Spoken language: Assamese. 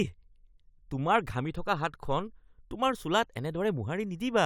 তোমাৰ ঘামি থকা হাতখন তোমাৰ চোলাত এনেদৰে মোহাৰি নিদিবা।